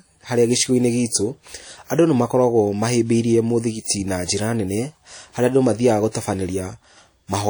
harĩa gĩcigo-inĩ gitũ andũ nĩmakoragwo mahĩmbĩirie mũthigiti na njĩra nene, harĩa andũ mathiaga gũtabanĩria mahoya